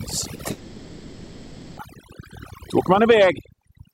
träffat Så åker man iväg,